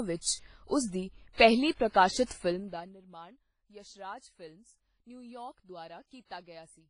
ਵਿੱਚ ਉਸ ਦੀ ਪਹਿਲੀ ਪ੍ਰਕਾਸ਼ਿਤ ਫ਼ਿਲਮ ਦਾ ਨਿਰਮਾਣ ਯਸ਼ਰਾਜ ਫਿਲਮਜ਼, ਨਿਊਯਾਰਕ ਦੁਆਰਾ ਕੀਤਾ ਗਿਆ ਸੀ।